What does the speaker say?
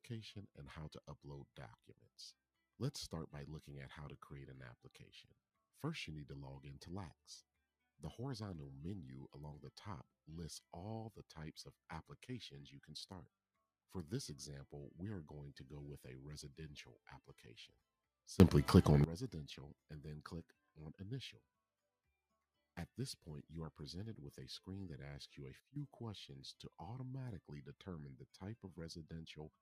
application, and how to upload documents. Let's start by looking at how to create an application. First, you need to log into LACTS. The horizontal menu along the top lists all the types of applications you can start. For this example, we are going to go with a residential application. Simply click on residential and then click on initial. At this point, you are presented with a screen that asks you a few questions to automatically determine the type of residential